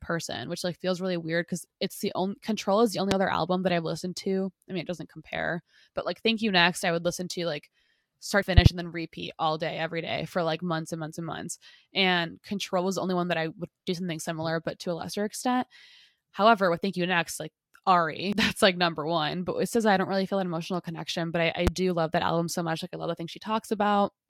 person, which like feels really weird because it's the only Control is the only other album that I've listened to. I mean, it doesn't compare, but like Thank You Next, I would listen to like start finish and then repeat all day every day for like months and months and months. And Control was the only one that I would do something similar, but to a lesser extent. However, with Thank You Next, like Ari. That's like number one. But it says I don't really feel an emotional connection, but I, I do love that album so much. Like I love the things she talks about,